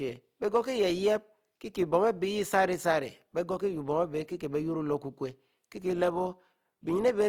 bn aribie yehieh saresan u bie yuooro lo-kukuo kilehbou, bynrue abie